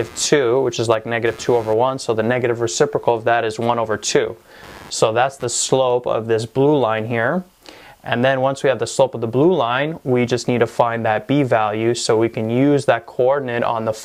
2, which is like negative 2 over 1, so the negative reciprocal of that is 1 over 2. So that's the slope of this blue line here. And then once we have the slope of the blue line, we just need to find that b value so we can use that coordinate on the